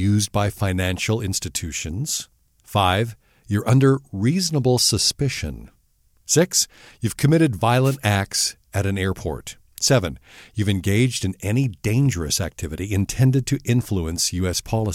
used by financial institutions. Five, you're under reasonable suspicion. Six, you've committed violent acts at an airport. Seven, you've engaged in any dangerous activity intended to influence U.S. policy.